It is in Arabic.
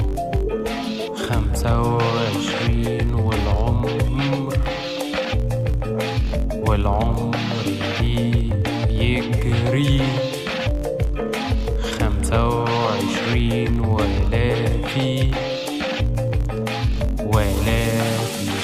خمسة وعشرين والعمر والعمر دي شيء ولا في ولا في